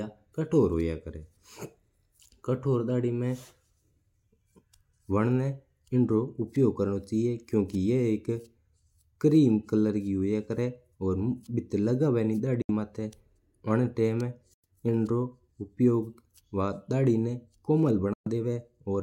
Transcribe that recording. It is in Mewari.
इतो ज्यादा उपयोग कोण लेवा। इन्न उ बळ जल्दी